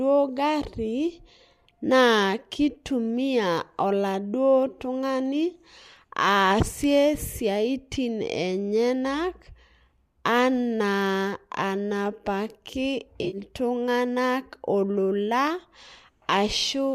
gari na kitumiai oladuo tungani aasie siatin enyenak ana anapaki ltunganak ilolan ashu